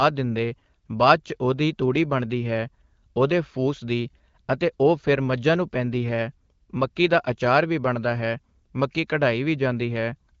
ਦਿੰਦੇ ਬਾਅਦ 'ਚ ਉਹਦੀ ਤੂੜੀ ਬਣਦੀ ਹੈ ਉਹਦੇ ਫੂਸ ਦੀ ਅਤੇ ਉਹ ਫਿਰ ਮੱਝਾਂ ਨੂੰ ਪੈਂਦੀ ਹੈ ਮੱਕੀ ਦਾ ਆਚਾਰ ਵੀ ਬਣਦਾ ਹੈ ਮੱਕੀ ਕਢਾਈ ਵੀ ਜਾਂਦੀ ਹੈ